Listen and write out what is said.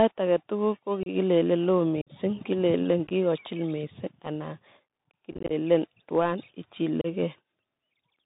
agetugul ko kilele loo missing, kilelelen kigochilil missing anan kilelen twan ichilili gen.